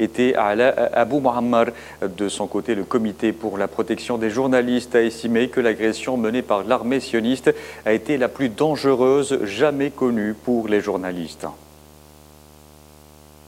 était Abu Muhammad. De son côté, le comité pour la protection des journalistes a estimé que l'agression menée par l'armée sioniste a été la plus dangereuse jamais connue pour les journalistes.